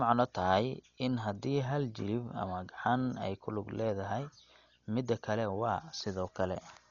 macno tahay in haddii hal jilib ama gacan ay ku lug leedahay, midda kale waa, sidoo kale.